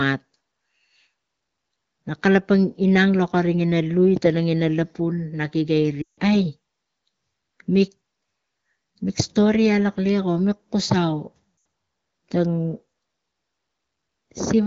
mat. Nak kalapang inang tana kari lui ina lapun e igei ri, "ai mik stori lak liek, mik kusai tang siva